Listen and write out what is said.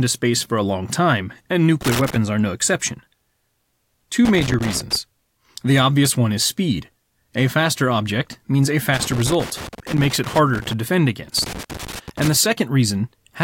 space for a long time, and nuclear weapons are no exception. Two major reasons. The obvious one is speed. A faster object means a faster result and makes it harder to defend against. And the second reason has